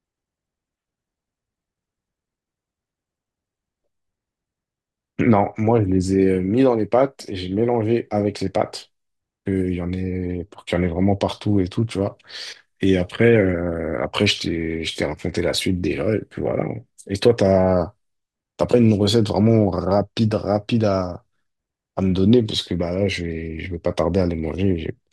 Non, moi, je les ai euh, mis dans les pâtes et j'ai mélangé avec les pâtes. euh, Il y en ait, pour qu'il y en ait vraiment partout et tout, tu vois. Et après, euh, après je t'ai, je t'ai raconté la suite déjà, et puis voilà. Et toi, t'as, t'as pas une recette vraiment rapide, rapide à, à me donner parce que bah là je vais je vais pas tarder à les manger j'ai